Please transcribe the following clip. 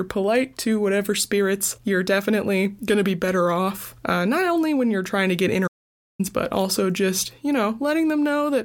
polite to whatever spirits, you're definitely going to be better off. Uh, not only when you're trying to get interactions, but also just, you know, letting them know that